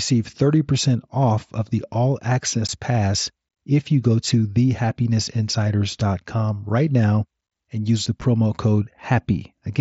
receive 30% off of the All Access Pass if you go to thehappinessinsiders.com right now and use the promo code HAPPY.